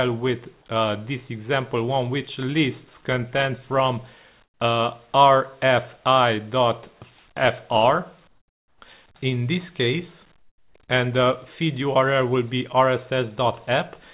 with uh, this example one, which lists content from uh, rfi.fr, in this case, and the feed URL will be rss.app.